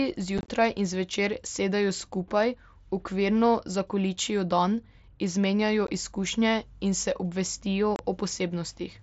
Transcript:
zjutraj in zvečer sedejo skupaj, okvirno zakoličijo dan, izmenjajo izkušnje in se obvestijo o posebnostih.